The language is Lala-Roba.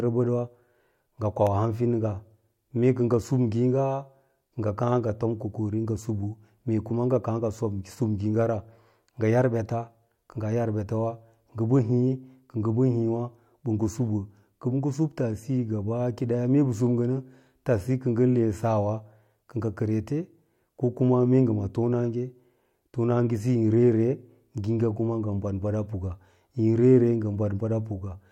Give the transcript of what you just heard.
rɚbɚdwa ngɚ kwanwa hamfidingga mee kɚ ngɚ sub ngiiga, nga kàà ngɚ tom kokari ngɚ subu, mee ngɚ hoo ngɚ kààêa ngɚ sub ngiiga ra, kɚ ngɚ yar beta, kɚ naa yar ɓetawa ngɚ ɓɚ hii, kɚ ngɚ ɓɚn hiiwi bɚ ngɚ subu, kɚ bɚ ngɚn sub tassiyi gabaki ɗyaw me ɓɚ sûɓ ngɚ nɚ tassiyi kɚ bɚ ngɚn le sawa kɚ kɚr etc, ko kuma me ngɚ ma tonage, tonnage biyin yin reen-ree nguga kuma ngɚn baɗ-baɗ a puka, yin reen-ree, ngɚn baɗ-baɗ puka,